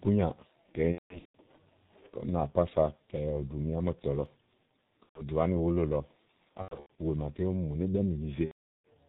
ikúnyà, kàyi ìí nɛ ányi, ù nà pó afafa wa ɖùmi ámàtɛ̀ lɔ, ɖù amùwùlò lɔ. Á mɔ̀ku wèe màa úni mù ni éyi nàáa mì ze.